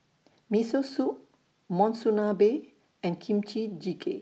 Miso Soup Monsunabe and Kimchi Jjigae